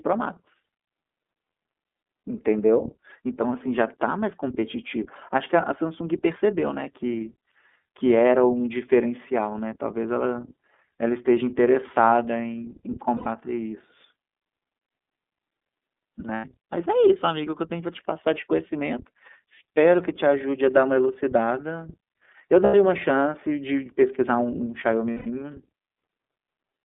Pro Max. Entendeu? Então, assim, já tá mais competitivo. Acho que a a Samsung percebeu, né, que, que era um diferencial, né? Talvez ela, ela esteja interessada em, em combater isso. né? Mas é isso, amigo, o que eu tenho para te passar de conhecimento. Espero que te ajude a dar uma elucidada. Eu daria uma chance de pesquisar um, um Xiaomizinho.